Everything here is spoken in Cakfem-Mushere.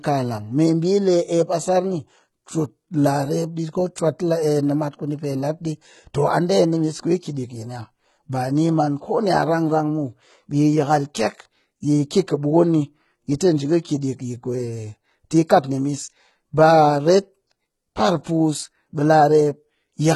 ka lang, meɓi le eep a sarni chut larep ɗi ko chuwat nimat kuni pe lapni too a ɗe nimis ku yi ki ɗik yini'ah, ba ni man ko ni'a rang rang mu ɓi yakal kyek ɓi ki kɨ bukun ni yi tɨ njii ki ɗik yi kwe ti kat nimis ba ret parpus ɓe larep